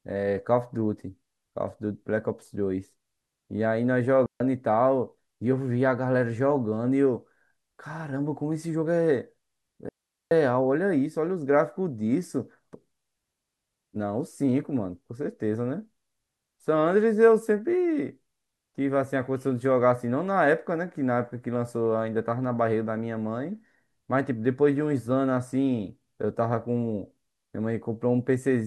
é, Call of Duty, Call of Duty Black Ops dois E aí nós jogando e tal, e eu via a galera jogando e eu, caramba, como esse jogo é, é surreal, olha isso, olha os gráficos disso. Não, o 5 mano, com certeza, né? San Andreas eu sempre. Tive assim a condição de jogar assim, não na época, né? Que na época que lançou eu ainda tava na barriga da minha mãe. Mas tipo, depois de uns anos assim, eu tava com. Minha mãe comprou um PCzinho